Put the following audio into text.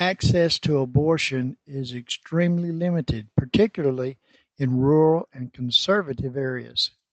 Access to abortions is extremely limited, particularly in rural and conservative areas.